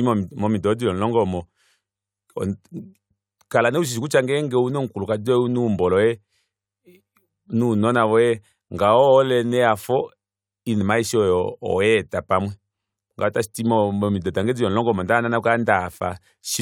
momido odo dili omulongo omo kala nee ushi kutya ngenge ouna omukulukadi nounona voye neumbo loye ngaho ohole nehafo oinima aishe oyo oweeta pamwe ngaho otashiti momido dange dili omulongo omo onda hala okukala ndahafa